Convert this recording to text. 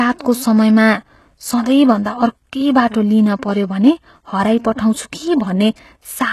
रातको समयमा सधैँभन्दा अर्कै बाटो लिनपऱ्यो भने हराइपठाउँछु कि भन्ने